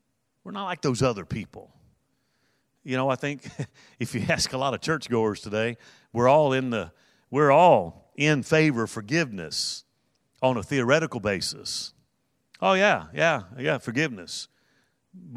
We're not like those other people. You know, I think if you ask a lot of churchgoers today, we're all in the we're all in favor of forgiveness on a theoretical basis. Oh, yeah, yeah, yeah, forgiveness.